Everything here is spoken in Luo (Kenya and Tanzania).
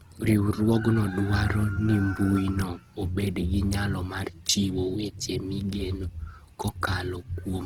Riwruogno dwaro nimbuino obed gi nyalo mar chiwo weche migeno kokalo kuom